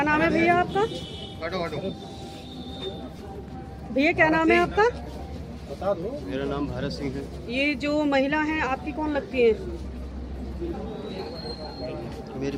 नाम है भैया आपका भैया क्या नाम है आपका बता दो मेरा नाम भारत सिंह है ये जो महिला है आपकी कौन लगती है मेरी